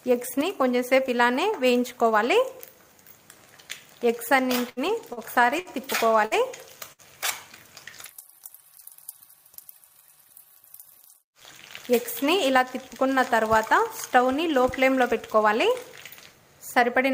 ఎగ్స్ని కొంచెంసేపు ఇలానే వేయించుకోవాలి ఎగ్స్ అన్నింటిని ఒకసారి తిప్పుకోవాలి ఎగ్స్ని ఇలా తిప్పుకున్న తర్వాత స్టవ్ని లో ఫ్లేమ్లో పెట్టుకోవాలి సరిపడినంత